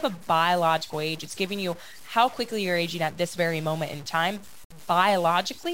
a biological age, it's giving you how quickly you're aging at this very moment in time biologically